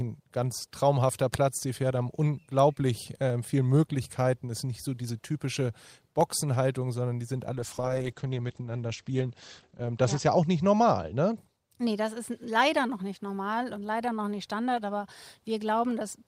ein ganz traumhafter Platz. Die Pferde haben unglaublich äh, viele Möglichkeiten. Es ist nicht so diese typische Boxenhaltung, sondern die sind alle frei, können hier miteinander spielen. Ähm, das ja. ist ja auch nicht normal, ne? Nee, das ist leider noch nicht normal und leider noch nicht Standard, aber wir glauben, dass